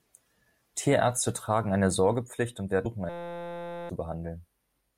Tierärzte tragen eine Sorgepflicht und werden versuchen, zu behandelt.